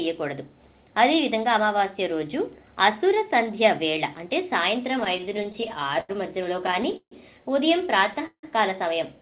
చేయకూడదు అదేవిధంగా అమావాస్య రోజు అసుర సంధ్య వేళ అంటే సాయంత్రం ఐదు నుంచి ఆరు మధ్యలో కానీ ఉదయం ప్రాతకాల సమయం